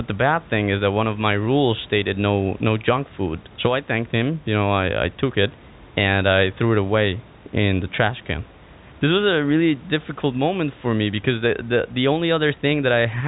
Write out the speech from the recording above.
But the bad thing is that one of my rules stated no no junk food. So I thanked him. You know, I, I took it and I threw it away in the trash can. This was a really difficult moment for me because the, the, the only other thing that I